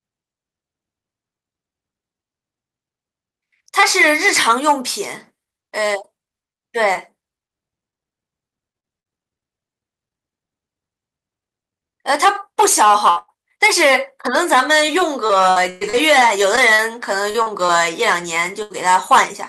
它是日常用品。呃，对。呃，它不消耗，但是可能咱们用个几个月，有的人可能用个一两年就给它换一下。